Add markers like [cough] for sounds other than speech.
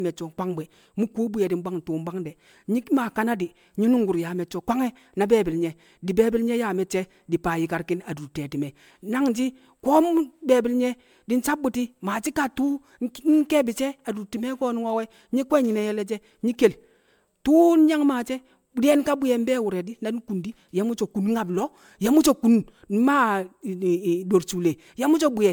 me̱cce̱ wu̱ nkwang bu̱ e̱. Mu̱ kuwo bwi̱yɛɛ di̱ mbwang tu̱u̱ mbwang de̱ Nyi̱ maa kanadi̱, nƴi̱ nu̱ngku̱r yaa me̱cce̱ wu̱ kwange̱ na be̱e̱bi̱l nye̱, di̱ be̱e̱bi̱l nye̱ yaa me̱cce̱ di̱ faa yi̱karki̱n adur te̱ti̱me̱ Nangshi̱ ko̱ [hesitation] be̱e̱bi̱l nye̱ di̱ nsabbu̱ti̱ maashi̱ ka tu̱u̱ nke̱e̱bi̱ shi̱ e̱ adur ti̱me̱ ko̱nu̱ngo̱ we̱. Nyi̱ kwe̱nyi̱ne̱ ye̱le̱ she̱. Tu̱u̱ nyi̱ yang maashi̱ e̱ di̱ye̱n bwi̱ƴe̱ bwi̱ye̱ di̱, na di̱ nkun di̱ mu̱ so̱ kun nyab lo̱o̱, ye̱ mu̱ so̱ kun mmaa [hesitation] do̱r shuule, ye̱ mu̱ so̱ bwi̱yẹ